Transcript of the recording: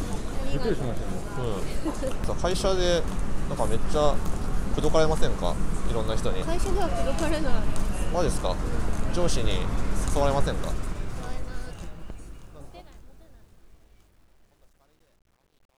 びっくりしましたね、うん、会社でなんかめっちゃ口説かれませんかいろんな人に会社では口説かれないまジですか上司に誘われませんか誘えないモテないモテない人で飲み行こ